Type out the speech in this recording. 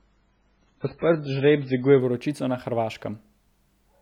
Odprt žreb dviguje vročico na Hrvaškem.